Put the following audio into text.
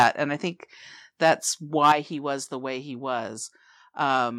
that, and I think that's why he was the way he was. Um,